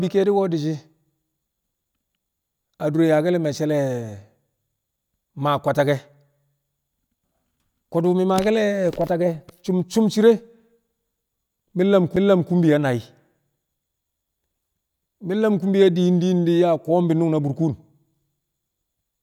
bi ke̱e̱di̱ ko̱ di̱ shi̱ a dure yaa me̱cce̱ le̱ maa kwatage̱ ko̱du̱ mi̱ maake̱l le̱ kwatage̱ cum cum cire mi̱ lam kumbaya nai̱, mi̱ lam kumbiya din din din nyaa a koom bi̱nnu̱ng na burkuun